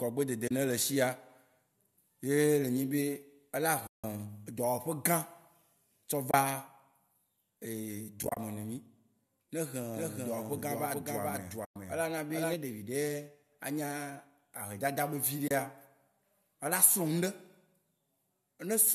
gbe dede ne le eshia ye nyi be ela edɔ wòƒe gã tsɔ va dua me ne mí. Ne ehe dɔwɔƒe gã va dua mea, ela na be ne ɖevi ɖe anyi ahedade be evi ɖea, ela srɔ̃ nuɖe. Ne esrɔ̃